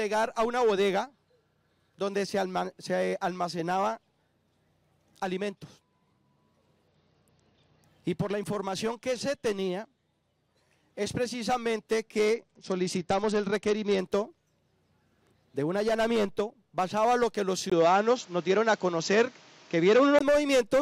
llegar a una bodega donde se, almacenaba alimentos. Y por la información que se tenía, es precisamente que solicitamos el requerimiento de un allanamiento basado en lo que los ciudadanos nos dieron a conocer, que vieron unos movimientos